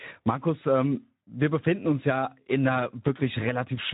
Markus, ähm, wir befinden uns ja in einer wirklich relativ